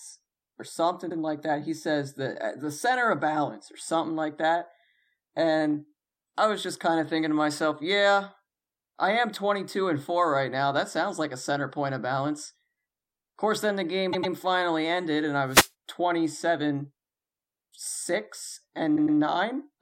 or something like that. He says the uh, the center of balance or something like that. And I was just kind of thinking to myself, yeah, I am 22 and 4 right now. That sounds like a center point of balance. Of course, then the game finally ended, and I was 27 6 and 9,